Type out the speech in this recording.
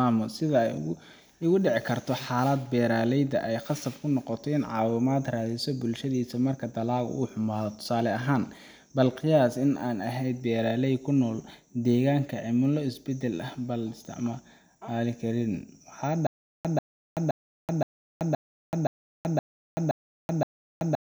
sida ay u dhici karto xaalad beeraley ah oo ay khasab noqoto in uu caawimo ka raadiyo bulshadiisa marka dalagga uu xumaado. Tusaale ahaan, bal qiyaas in aan ahay beeraley ku nool deegaanka leh cimilo isbeddel badan oo aan la saadaalin karin. Waxaa